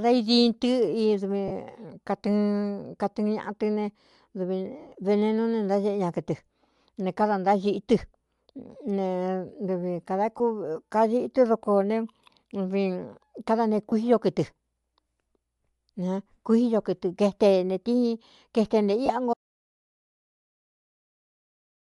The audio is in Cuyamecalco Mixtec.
ídiin tɨ dvi katɨɨn katɨɨn ñaꞌa tɨ́ ne dvi venenu ne ntáéꞌe ña kɨtɨ ne káda ntáxiꞌi tɨ ne dɨvi kādá kkadiꞌi tɨ́ dokoō né dvi káda ne kuí do kɨtɨ ne kuíí ño kɨtɨ kaete netíi kaete nē iꞌa ngo